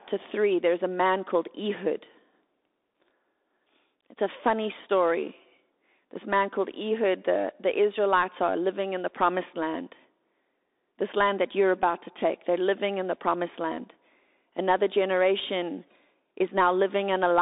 3, there's a man called Ehud. It's a funny story. This man called Ehud, the, the Israelites are living in the promised land. This land that you're about to take, they're living in the promised land. Another generation is now living and